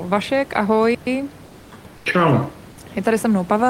Vašek, ahoj. Čau. Je tady se mnou Pavel,